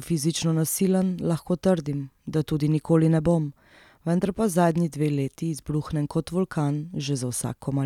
fizično nasilen, lahko trdim, da tudi nikoli ne bom, vendar pa zadnji dve leti izbruhnem kot vulkan že za vsako